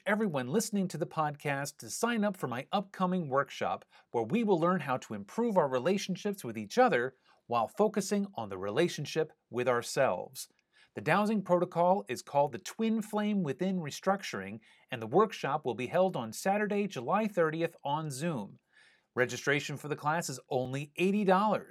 everyone listening to the podcast to sign up for my upcoming workshop where we will learn how to improve our relationships with each other while focusing on the relationship with ourselves. The dowsing protocol is called the Twin Flame Within Restructuring, and the workshop will be held on Saturday, July 30th on Zoom. Registration for the class is only $80,